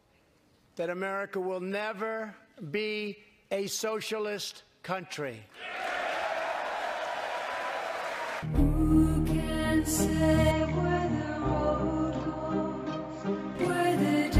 that America will never be a socialist country. Who can say where the road goes?